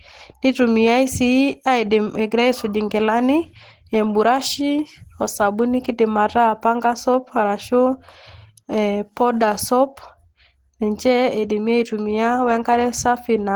nitumiaai sii egirai aisuj nkilani emburashi osabuni kiidim ataa panga soap arashu ee powder soap ninche idimi aitumia o enkare safi